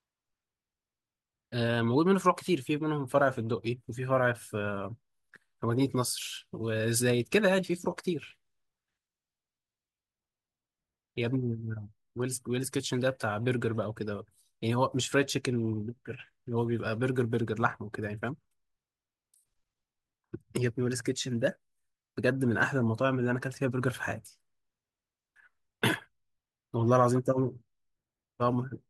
آه، موجود منه فروع كتير في منهم فرع في الدقي وفي فرع في آه، في مدينة نصر وزايد كده يعني في فروع كتير يا ابني آه، ويلز ويلز كيتشن ده بتاع برجر بقى وكده يعني هو مش فرايد تشيكن برجر اللي هو بيبقى برجر برجر لحمه وكده يعني فاهم يا ابني ويلز كيتشن ده بجد من احلى المطاعم اللي انا اكلت فيها برجر في حياتي والله العظيم طعمه طعمه